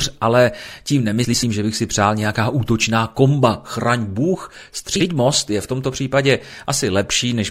ale tím nemyslím, že bych si přál nějaká útočná komba, chraň bůh. most je v tomto případě asi lepší než